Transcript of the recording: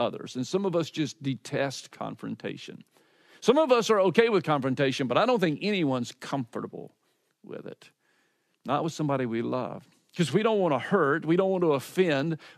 others, and some of us just detest confrontation. Some of us are okay with confrontation, but I don't think anyone's comfortable with it. Not with somebody we love. Because we don't want to hurt, we don't want to offend,